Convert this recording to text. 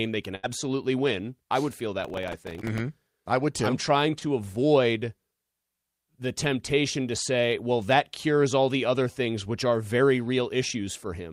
they can absolutely win. I would feel that way, I think. Mm-hmm. I would too. I'm trying to avoid the temptation to say, well, that cures all the other things, which are very real issues for him,